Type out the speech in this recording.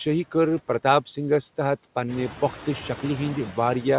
کٔرۍ پرتاپ سنگھاہَس تحَت پنٛنہِ پۄختہٕ شکلہ ہٕنٛدۍ واریاہ